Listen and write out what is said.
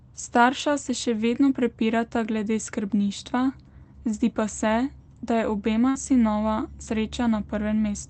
Starša se še vedno prepirata glede skrbništva, zdi pa se, da je obema sinova sreča na prvem mestu.